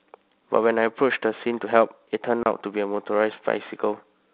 but when I approached the scene to help it turned out to be a motorised bicycle